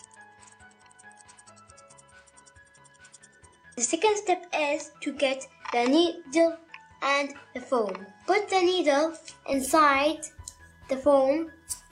The second step is to get the needle and the foam. Put the needle inside the foam,